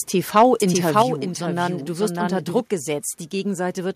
TV-Interview, sondern du wirst unter Druck gesetzt. Die Gegenseite wird